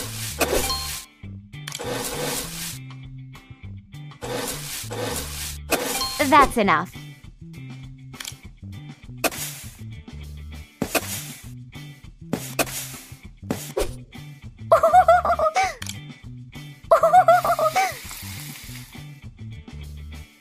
That's enough.